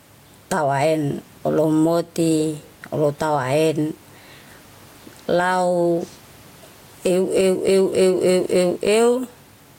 taween olomoti olotawaen lau euw euw euw euw euw